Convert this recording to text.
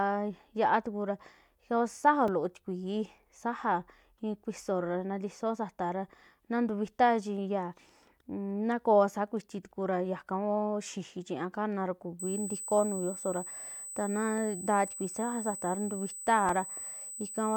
ya'a tukura ika ku susaajao loo tikui, saja ii kuisora ntatisoo sataa ra naa ntuvita chi ya una koa saakuiti tukura ñaka kua xiji chiña kanara kuvi ntikoa nuju yo'oso, ta na ntaa tikuii saaja satara ntuvitaa ra ikava